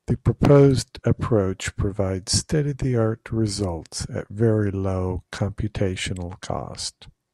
The proposed approach provides state-of-the-art results at very low computational cost.